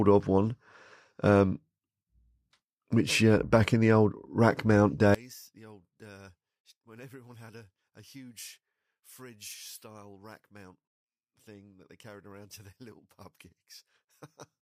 of one, um, which uh, back in the old rack mount days, the old uh, when everyone had a, a huge fridge style rack mount thing that they carried around to their little pub gigs.